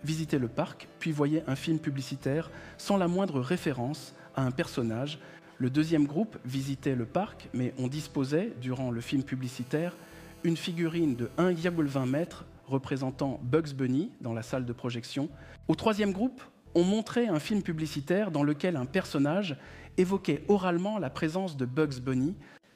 visitait le parc, puis voyait un film publicitaire sans la moindre référence à un personnage. Le deuxième groupe visitait le parc, mais on disposait, durant le film publicitaire, une figurine de 1,20 mètre représentant Bugs Bunny dans la salle de projection. Au troisième groupe, on montrait un film publicitaire dans lequel un personnage évoquait oralement la présence de Bugs Bunny,